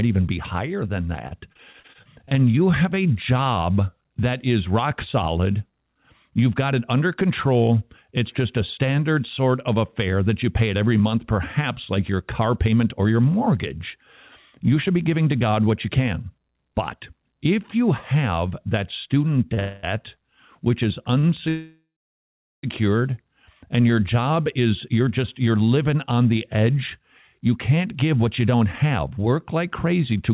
even be higher than that. And you have a job that is rock solid. You've got it under control. It's just a standard sort of affair that you pay it every month, perhaps like your car payment or your mortgage. You should be giving to God what you can. But if you have that student debt, which is unsecured, and your job is you're just you're living on the edge you can't give what you don't have work like crazy to